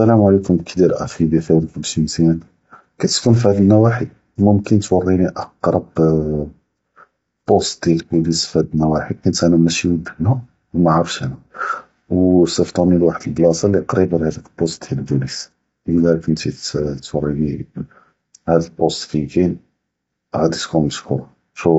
السلام עליכום, קיידאיר אחי בכיר כולשי מזיאן כתסכן פי האד נוואחאי, מומקין תוריני אקרב בوسط דיאל פוליס פי האד נוואחאי חית אנה מאשי מן כאן ומא עראף כאן, וסיפטוני לחד פלאסה לי קריבה להאד בوسط דיאל פוליס. אלא كنتי ת תאטוריני להאד בوسط פין כאין, ראדי תכון מושקור,